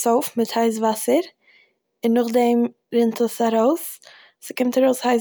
אויף מיט הייס וואסער, און נאכדעם רינט עס ארויס. ס'קומט ארויס הייס